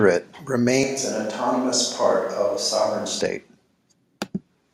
remains an autonomous part of a sovereign state.